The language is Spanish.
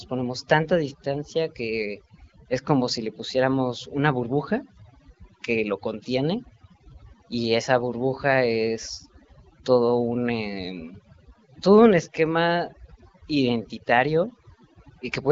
ponemos tanta distancia que es como si le pusiéramos una burbuja que lo contiene y esa burbuja es todo un, em, todo un esquema identitario y que puede